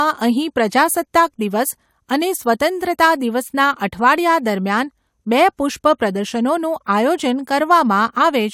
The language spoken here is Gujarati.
અહીં પ્રજાસત્તાક દિવસ અને સ્વતંત્રતા દિવસના અઠવાડિયા દરમિયાન બે પુષ્પ પ્રદર્શનોનું આયોજન કરવામાં આવે